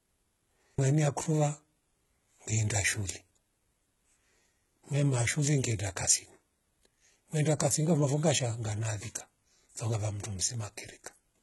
ngani akruva yeenda shuli. Ngema shule ngenda kazi wenda kasinga vlavonga kasha nganalika sakwava mndu mzima kerika